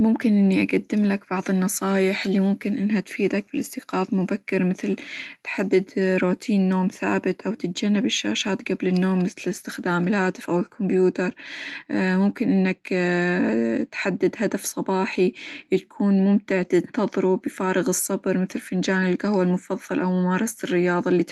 ممكن إني أقدم لك بعظ النصايح اللي ممكن إنها تفيدك في الاستيقاظ مبكر مثل: تحدد روتين نوم ثابت، أو تتجنب الشاشات قبل النوم مثل: إستخدام الهاتف، أو الكمبيوتر ممكن إنك تحدد هدف صباحي يكون ممتع تنتظره بفارغ الصبر مثل: فنجان القهوة المفظلة، أوممارسة الرياظة اللي